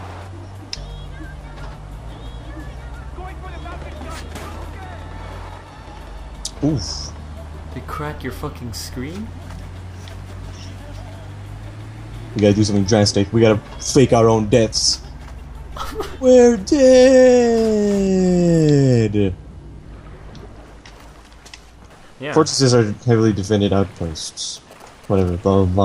Oof. They crack your fucking screen? We gotta do something drastic. We gotta fake our own deaths. We're dead! Yeah. Fortresses are heavily defended outposts whatever, blah, blah,